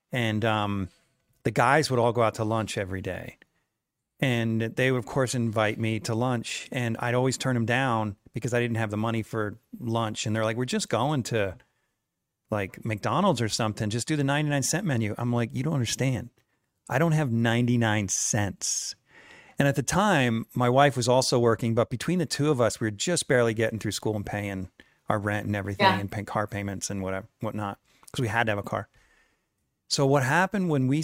And um, the guys would all go out to lunch every day. And they would, of course, invite me to lunch. And I'd always turn them down because I didn't have the money for lunch. And they're like, we're just going to like McDonald's or something. Just do the 99 cent menu. I'm like, you don't understand. I don't have 99 cents. And at the time, my wife was also working, but between the two of us, we were just barely getting through school and paying our rent and everything yeah. and paying car payments and whatever, whatnot, because we had to have a car. So what happened when we